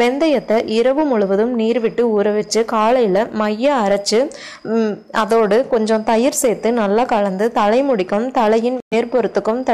வெந்தயத்தை இரவு முழுவதும் நீர் விட்டு ஊற வச்சு காலையில் மிக்சரில் மைய அரைச்சி அதோடு கொஞ்சம் தயிர் சேர்த்து நல்லா கலந்து தலைமுடிக்கும் தலையின் மேற்புறத்துக்கும்